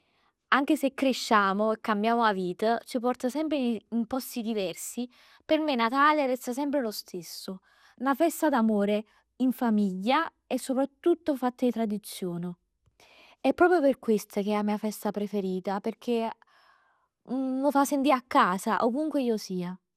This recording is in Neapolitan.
Anche se cresciamo e cambiamo 'a vita ci porta sempre in posti diversi e p' me Natale diventa sempre lo stesso. 'Na festa d'amore in famiglia e soprattutto fatto 'e tradizion. È proprio p' questo che è la mia festa preferita, pecchè m' fa sentì a casa ovunque io sia.